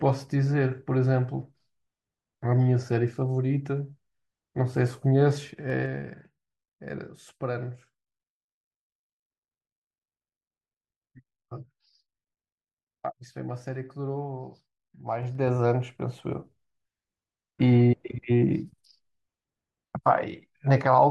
posso dizer, por exemplo, a minha série favorita, não sei se conheces, é, era Sopranos. Pá, isso foi uma série que durou mais de 10 anos, penso eu. E, e, pá, e naquela